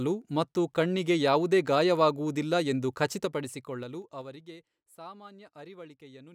ಮತ್ತು ಕಣ್ಣಿಗೆ ಯಾವುದೇ ಗಾಯವಾಗುವುದಿಲ್ಲ ಎಂದು ಖಚಿತಪಡಿಸಿಕೊಳ್ಳಲು ಅವರಿಗೆ ಸಾಮಾನ್ಯ ಅರಿವಳಿಕೆಯನ್ನು